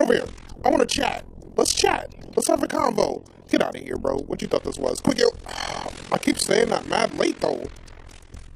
over here. I wanna chat. Let's chat. Let's have a convo. Get out of here, bro. What you thought this was? Quick, yo. I keep saying that mad late, though.